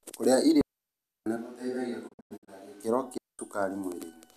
Kũrĩa irio nĩ gũteithagia kũmenyerera gĩkĩro kĩa cukari mwĩrĩinĩ.